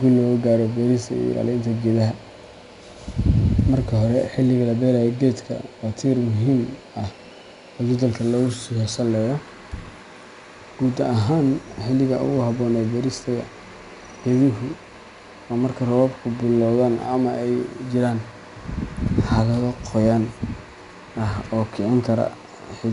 guul looga gaaro beerista iyo ilaalinta geedaha. Marka hore, xilliga la beeraayo geedka waa tiir muhiim ah oo jadwalka lagu saleeyo. Guud ahaan, xilliga ugu habboon ee beerista geeduhu waa marka roobabku billowdaan ama ay jiraan xaalado qoyaan ah oo kicin kara